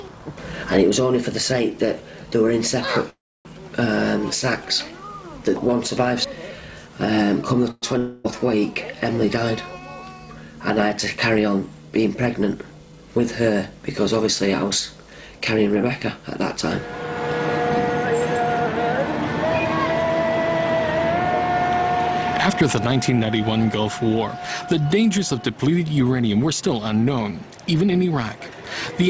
And it was only for the sake that they were in separate um, sacks that one survives. Um, come the 24th week, Emily died, and I had to carry on being pregnant with her because obviously I was carrying Rebecca at that time. After the 1991 Gulf War, the dangers of depleted uranium were still unknown, even in Iraq. The